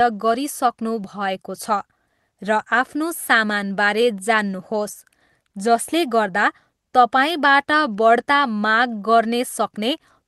गरिसक्नुभएको छ र आफ्नो सामानबारे जान्नुहोस् जसले गर्दा तपाईँबाट बढ्ता माग गर्ने सक्ने